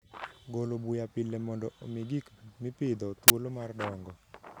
Golo buya pile mondo omi gik moPidhoo thuolo mar dongo